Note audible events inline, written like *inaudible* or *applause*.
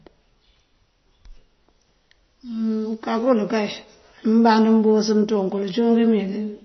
*hesitation* mëënká bul kay, amband mbos mëëntoŋ kul cínkun kí meenkí